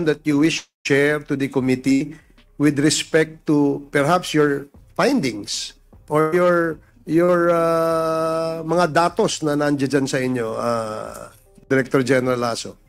that you wish share to the committee with respect to perhaps your findings or your your uh, mga datos na nandiyan sa inyo, uh, Director General Lasso?